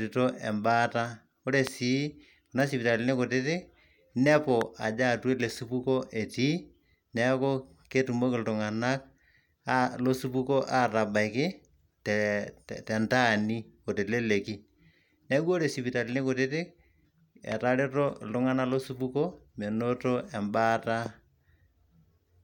ebata. ore sii kuna sipitalini kutiti, inepu ajo atua ele supuko etii, neeku ketumoki iltung'anak losupuko aatabaiki te ntaani o teleleki, neeku ore sipitalini kututik etereto iltung'ana losupuko, menoto ebaata